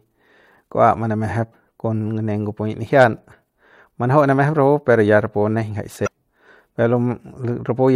kua manamejep kon ne ngup'uy nijian manaju namejep rapu pero ya rapu nejeiñ jaise rapu